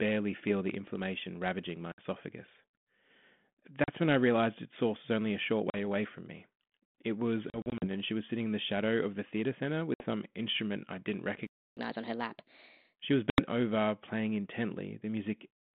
barely feel the inflammation ravaging my esophagus that's when I realized its source was only a short way away from me. It was a woman, and she was sitting in the shadow of the theatre centre with some instrument I didn't recognise on her lap. She was bent over, playing intently, the music